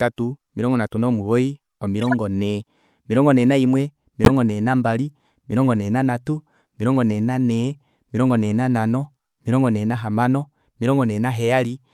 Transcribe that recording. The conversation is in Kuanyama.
nahetatu omilongo nhatu nomugoyi omilongo nhee omilongo nhee naimwe omilongo nhee nambali omilongo nhee nanhatu omilongo nhee nanhee omilongo nhee nanhano omilongo nhee nahamano omilongo nhee naheyali